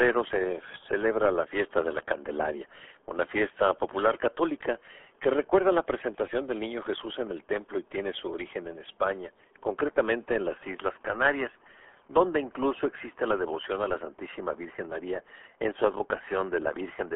se celebra la fiesta de la Candelaria, una fiesta popular católica que recuerda la presentación del niño Jesús en el templo y tiene su origen en España, concretamente en las Islas Canarias, donde incluso existe la devoción a la Santísima Virgen María en su advocación de la Virgen de